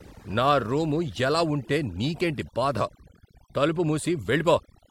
నా రూము ఎలా ఉంటే నీకేంటి బాధ? తలుపు మూసి వెళ్ళిపో.